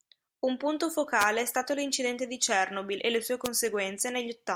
Un punto focale è stato l'incidente di Chernobyl, e le sue conseguenze, negli